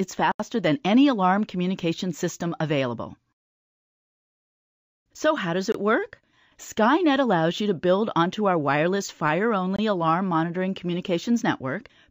it's faster than any alarm communication system available. So how does it work? Skynet allows you to build onto our wireless fire only alarm monitoring communications network